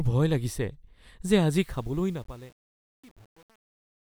ভয় লাগিছে যে আজি খাবলৈ নাপালে সি ভোকতে মৰি